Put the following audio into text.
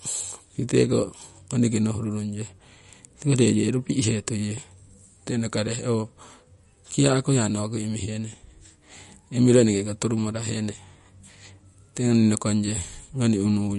tikite ko ngoniki nohu rurungye tiko ree yeru pi'he tuiye tikite nakare kiyaku yaa noki imihene, imiro eneke ko turu marahene tikite ngoni nokongye ngoni